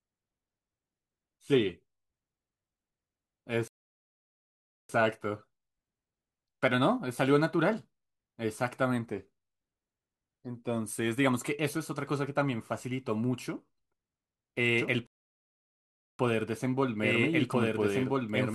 Sí, exacto. Pero no, es algo natural. Exactamente. Entonces, digamos que eso es otra cosa que también facilitó mucho eh, el poder desenvolverme y como el poder enfrentarme a los retos que se presentaban en mi vida pues